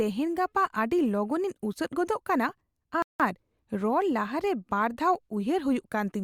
ᱛᱮᱦᱮᱧ ᱜᱟᱯᱟ ᱟᱹᱰᱤ ᱞᱚᱜᱚᱱᱤᱧ ᱩᱥᱟᱹᱫ ᱜᱚᱫᱚᱜ ᱠᱟᱱᱟ ᱟᱨ ᱨᱚᱲ ᱞᱟᱦᱟᱨᱮ ᱵᱟᱨ ᱫᱷᱟᱣ ᱩᱭᱦᱟᱹᱨ ᱦᱩᱭᱩᱜ ᱠᱟᱱ